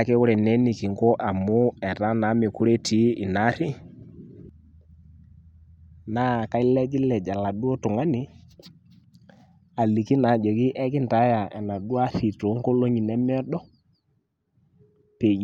Kake ore naa enikinko amu etaa naa mokire etii enaduo ari naa kailejlej oladuo tungani aliki naa ajoki enkintaaya enaduo gari toonkolongi nemeedo pee